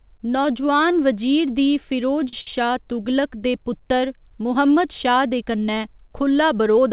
नौजुआन वजीर दी फिरोज शाह तुगलक दे पुत्तर मुहम्मद शाह दे कन्नै खु'ल्ला बरोध